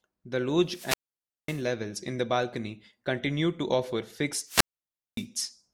The loge levels in the balcony continue to offer fixed seats.